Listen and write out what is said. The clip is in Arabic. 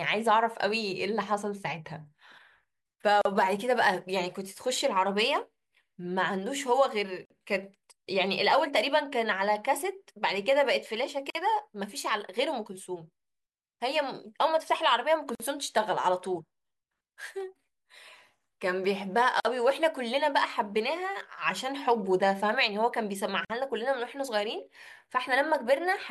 عايزة اعرف قوي ايه اللي حصل ساعتها فبعد كده بقى يعني كنت تخشي العربية ما عندوش هو غير كانت يعني الاول تقريبا كان على كاسيت بعد كده بقت فلاشة كده ما فيش على غير ام كلثوم هي م- اول ما تفتحي العربية ام كلثوم تشتغل على طول كان بيحبها قوي واحنا كلنا بقى حبيناها عشان حبه ده فاهمة يعني هو كان بيسمعها لنا كلنا من واحنا صغيرين فاحنا لما كبرنا